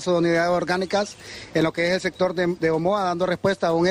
sus unidades orgánicas en lo que es el sector de, Omoa, dando respuesta a un hecho